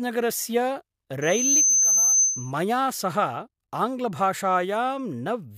नगरस्य रैल्लिपिकः मया सह आङ्ग्लभाषायां न